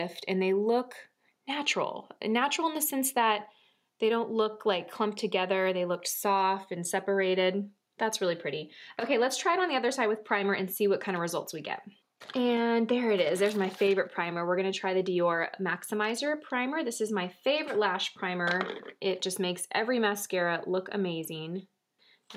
lift, and they look natural. Natural in the sense that they don't look like clumped together, they look soft and separated. That's really pretty. Okay, let's try it on the other side with primer and see what kind of results we get. And there it is. There's my favorite primer. We're going to try the Dior Maximizer Primer. This is my favorite lash primer. It just makes every mascara look amazing.